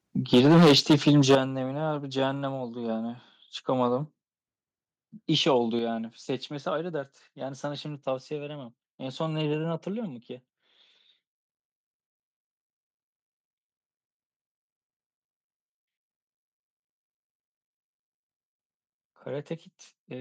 girdim HD film cehennemine. Harbi cehennem oldu yani. Çıkamadım. İş oldu yani. Seçmesi ayrı dert. Yani sana şimdi tavsiye veremem. En son ne izlediğini hatırlıyor musun ki? Karate Kid